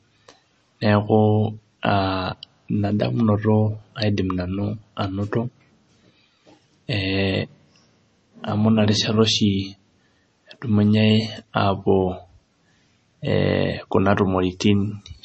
neaku inadamunoto nanu aidim ainoto ee amu inarishata oshi edumunyei apuo